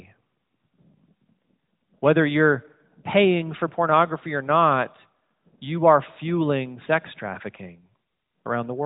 Whether you're paying for pornography or not, you are fueling sex trafficking around the